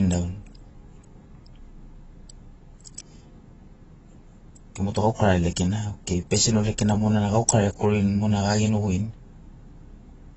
daon, okei mo tu gaukara lekenai, okei pesenol lekenai monana gaukara ekorini monana gagenogoini